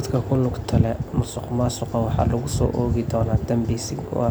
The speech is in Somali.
Dadka ku lugta leh musuqmaasuqa waxaa lagu soo oogi doonaa daanbi si